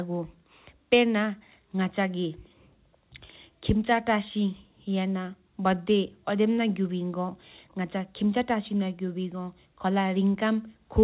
པེར་ན་ང་ཅ་གི་ཁེམ་ཆ་བཀྲ་ཤིས་བཅུ་སྔོན་ ཁ་ན་དུ་རྐོ་ལ་ཁེབ་ཆ་དུ་ན་གུ་ ལས་བཏི་ཧེ་ཁྱེེས་གུ་ མེག་པ་བུ་། ང་ཅ་ཁ་སྡེ་མུང་གི་བི་ན་གུ་བི་གོ་ཁོ་ ཨོ་དེམ་ཁྱེ་གུ་